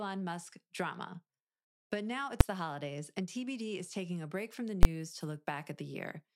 Elon Musk drama. But now it's the holidays, and TBD is taking a break from the news to look back at the year.